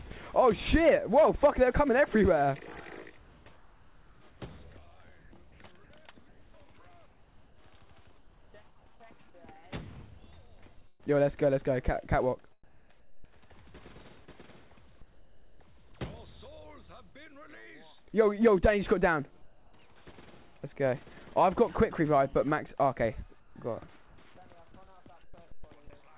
Oh shit! Whoa, fuck! They're coming everywhere. Yo, let's go, let's go. Cat catwalk. All souls have been released. Yo, yo, Danny's got down. Let's go. Oh, I've got quick revive, but Max. Oh, okay, got.